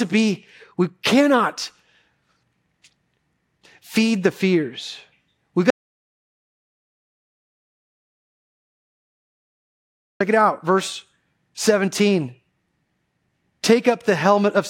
to be, we cannot feed the fears. We've got Check it out, verse 17. Take up the helmet of